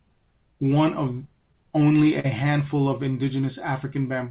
one of only a handful of indigenous African